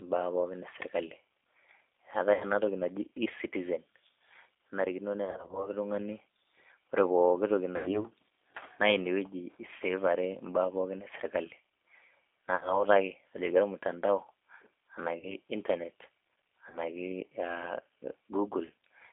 imbaa pookin esirkali. Eetai enatoki naji e-citizen nenarikino neeta pooki tung'ani ore pooki toki na inewueji iseevare imbaa pookin esirkali. Na kautaki ajoki ormtandao, ena Internet ,ena ke ah Google